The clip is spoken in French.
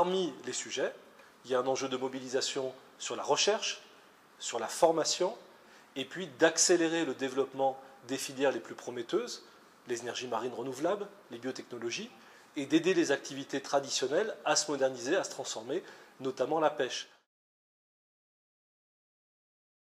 parmi les sujets, il y a un enjeu de mobilisation sur la recherche, sur la formation, et puis d'accélérer le développement des filières les plus prometteuses, les énergies marines renouvelables, les biotechnologies, et d'aider les activités traditionnelles à se moderniser, à se transformer, notamment la pêche.